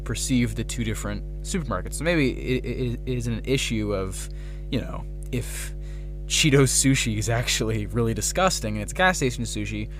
perceive the two different supermarkets. So maybe it, it is an issue of, you know, if Cheetos sushi is actually really disgusting and it's gas station sushi,